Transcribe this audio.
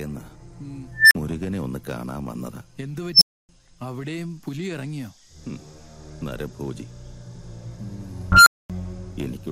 മുരുകനെ ഒന്ന് കാണാൻ വന്നതാ എന്തു പറ്റി അവിടെയും പുലി ഇറങ്ങിയോ നരഭോജി